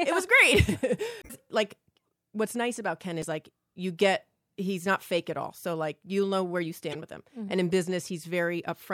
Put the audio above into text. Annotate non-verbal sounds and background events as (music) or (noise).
yeah. (laughs) It was great. was like, what's nice about Ken is like, you get, he's not fake at all. So, like, you'll know where you stand with him. Mm-hmm. And in business, he's very upfront